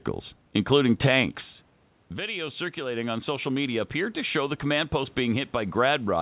vehicles, including tanks. Videos circulating on social media appeared to show the command post being hit by grad